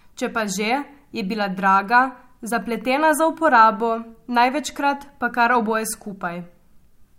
Če pa že, je bila draga, zapletena za uporabo, največkrat pa kar oboje skupaj.